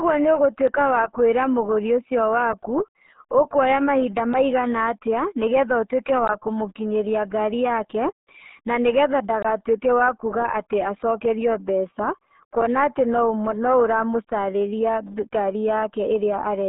nĩũgũtuĩka wa kwĩra mũgũri ũcio waku, ũkuoya mahinda maigana atĩa, nĩgetha ũtuĩke wa kũmũkinyĩria ngari yake, na nĩgetha ndagatuĩke wa kuga atĩ acokerio mbeca, kuona atĩ no noũramũcarĩria ngari yake ĩrĩa arenda.